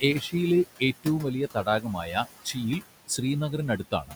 ഏഷ്യയിലെ ഏറ്റവും വലിയ തടാകമായ ഝീൽ ശ്രീനഗറിനടുത്താണ്.